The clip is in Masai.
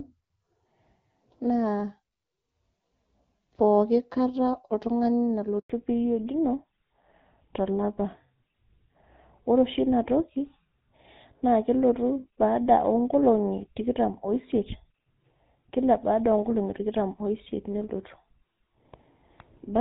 naa pooki kata oltung'ani nalotu period ino, tolapa. Ore oshi inatoki, naa kelotu baada onkolong'i tikitam oisiet, kila baada onkolong'i tikitam oisiet nelotu. Ibala